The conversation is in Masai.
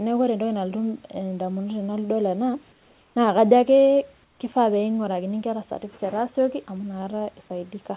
ore entoki nalotu ndamunot tenadol ena naa kajo kifaa naing'urakini Nkera certificates asikio amu